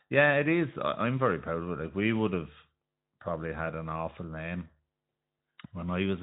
yeah, it is. I, I'm very proud of it. Like we would have probably had an awful name when I was